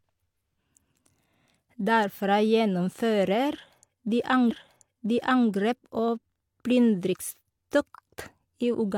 Derfra gjennomfører de angrep og plyndringstokt i